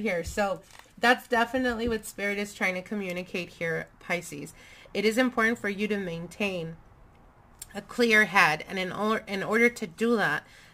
here. So that's definitely what Spirit is trying to communicate here, Pisces. It is important for you to maintain a clear head. And in, or, in order to do that,